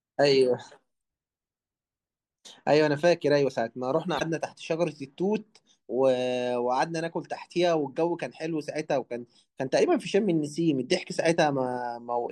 أيوه ايوه انا فاكر ايوه ساعه ما رحنا قعدنا تحت شجره التوت و... وقعدنا ناكل تحتيها والجو كان حلو ساعتها وكان كان تقريبا في شم النسيم الضحك ساعتها ما ما